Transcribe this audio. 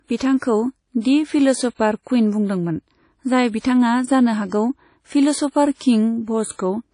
बिथांखौ 'the philosopher queen' बुंदोंमोन, जाय बिथाङा जानो हागौ 'फिल'स'फार किं' भ'जखौ